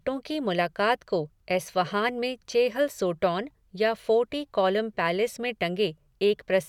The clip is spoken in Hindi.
की मुलाकात को एस्फ़हान में चेहल सोटॉन या फ़ोर्टी कॉलम पैलेस में टंगे एक